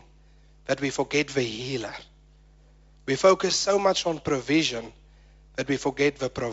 that we forget the healer. We focus so much on provision that we forget the